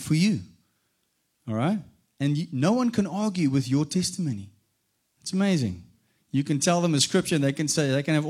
for you. All right? And you, no one can argue with your testimony. It's amazing. You can tell them a scripture and they can say, they can have